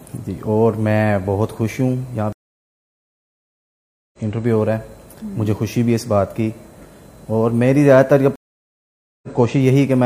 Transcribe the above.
जी और मैं बहुत खुश हूँ यहाँ इंटरव्यू हो रहा है hmm. मुझे खुशी भी इस बात की और मेरी ज़्यादातर अब कोशिश यही कि